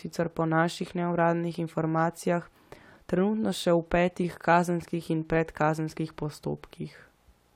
sicer po naših neuradnih informacijah trenutno še v petih kazenskih in predkazenskih postopkih.